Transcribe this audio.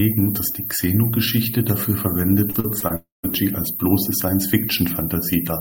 dagegen, dass die Xenu-Geschichte dafür verwendet wird, Scientology als bloße Science-Fiction-Fantasie